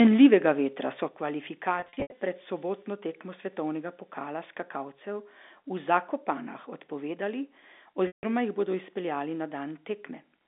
spremenljivega vetra so kvalifikacije pred sobotno tekmo svetovnega pokala skakalcev v Zakopanah odpovedali oziroma jih bodo izpeljali na dan tekme.